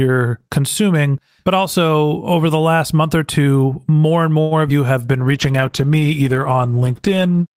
you're consuming, but also over the last month or two, more and more of you have been reaching out to me either on LinkedIn